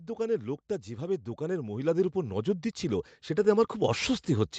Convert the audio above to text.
দোকানের লোকটা যেভাবে দোকানের মহিলাদের ওপর নজর দিচ্ছিল, সেটাতে আমার খুব অস্বস্তি হচ্ছিল।